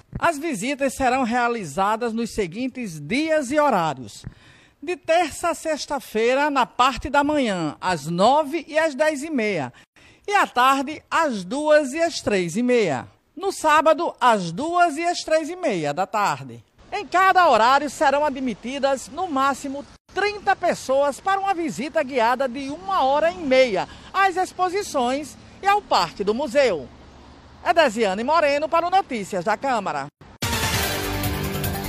As visitas serão realizadas nos seguintes dias e horários. De terça a sexta-feira, na parte da manhã, às 9 e às 10 e meia. E à tarde, às 2 e às 3 e meia. No sábado, às 2 e às 3 e meia da tarde. Em cada horário serão admitidas no máximo 30 pessoas para uma visita guiada de uma hora e meia às exposições e ao Parque do Museu. É Desiane Moreno para o Notícias da Câmara.